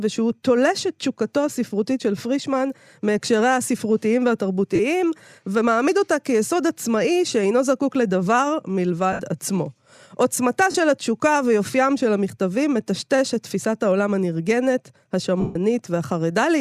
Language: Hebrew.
ושהוא תולש את תשוקתו הספרותית של פרישמן מהקשריה הספרותיים והתרבותיים, ומעמיד אותה כיסוד עצמאי שאינו זקוק לדבר מלבד עצמו. עוצמתה של התשוקה ויופיים של המכתבים מטשטש את תפיסת העולם הנרגנת, השמרנית והחרדה